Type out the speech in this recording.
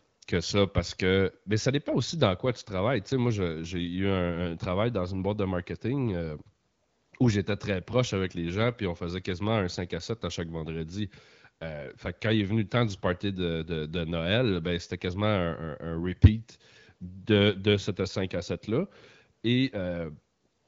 ça parce que. Mais ça dépend aussi dans quoi tu travailles. moi, j'ai eu un, travail dans une boîte de marketing euh, où j'étais très proche avec les gens, puis on faisait quasiment un 5 à 7 à chaque vendredi. Euh, fait que quand il est venu le temps du party de, Noël, ben, c'était quasiment un, un, repeat de, de cette 5 à 7-là. Et euh,